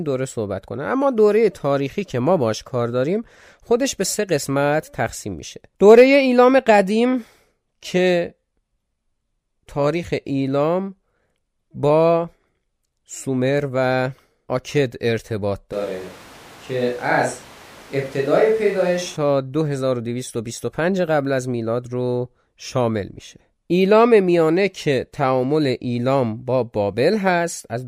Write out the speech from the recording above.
دوره صحبت کنن اما دوره تاریخی که ما باش کار داریم خودش به سه قسمت تقسیم میشه دوره ایلام قدیم که تاریخ ایلام با سومر و آکد ارتباط داره که از ابتدای پیدایش تا 2225 قبل از میلاد رو شامل میشه ایلام میانه که تعامل ایلام با بابل هست از